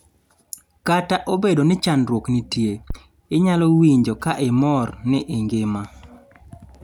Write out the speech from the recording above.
kata obedo ni chandruok nitie, inyalo winjo ka imor ni ingima